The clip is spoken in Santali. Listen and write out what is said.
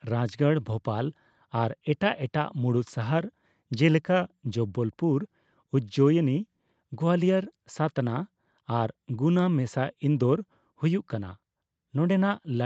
ᱨᱟᱡᱜᱟᱲ ᱵᱷᱳᱯᱟᱞ, ᱟᱨ ᱮᱴᱟᱜ ᱮᱴᱟᱜ ᱢᱩᱲᱩᱫ ᱥᱟᱦᱟᱨ ᱡᱮᱞᱮᱠᱟ ᱡᱚᱵᱵᱚᱞᱯᱩᱨ, ᱩᱡᱡᱚᱭᱤᱱᱤ, ᱜᱳᱭᱟᱞᱤᱭᱚᱨ, ᱥᱟᱛᱱᱟ ᱟᱨ ᱜᱩᱱᱟ ᱢᱮᱥᱟ ᱤᱱᱫᱳᱨ ᱦᱩᱭᱩᱜ ᱠᱟᱱᱟ ᱱᱚᱰᱮᱱᱟᱜ ᱞᱟᱴᱩ